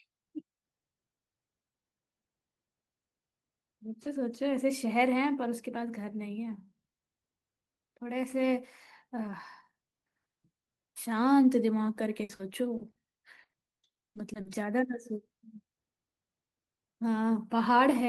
मुझसे सोचो ऐसे शहर है पर उसके पास घर नहीं है थोड़े ऐसे आह, शांत दिमाग करके सोचो मतलब ज्यादा ना सोचो हाँ पहाड़ है